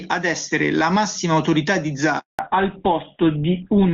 ad essere la massima autorità di Zara al posto di un